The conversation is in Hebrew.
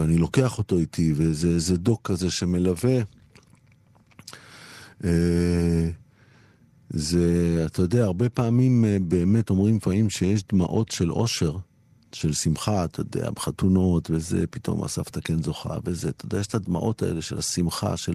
אני לוקח אותו איתי, וזה איזה דוק כזה שמלווה. אה, זה, אתה יודע, הרבה פעמים אה, באמת אומרים לפעמים שיש דמעות של אושר, של שמחה, אתה יודע, בחתונות, וזה, פתאום הסבתא כן זוכה, וזה, אתה יודע, יש את הדמעות האלה של השמחה, של,